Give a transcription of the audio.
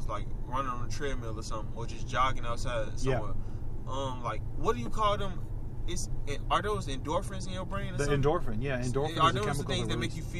like running on a treadmill or something or just jogging outside somewhere. Yeah. Um like what do you call them? It's are those endorphins in your brain? the something? endorphin, yeah, endorphins are those the things that, that make you feel